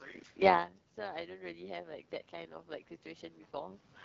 ya so I don't really have like that kind of situation before